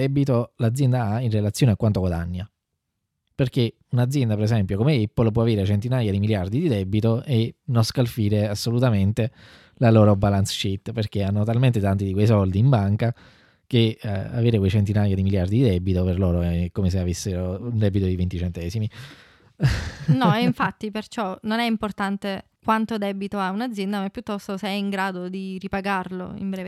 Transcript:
debito l'azienda ha in relazione a quanto guadagna perché un'azienda, per esempio, come Apple può avere centinaia di miliardi di debito e non scalfire assolutamente la loro balance sheet, perché hanno talmente tanti di quei soldi in banca che eh, avere quei centinaia di miliardi di debito per loro è come se avessero un debito di 20 centesimi. No, infatti, perciò non è importante quanto debito ha un'azienda, ma piuttosto se è in grado di ripagarlo in breve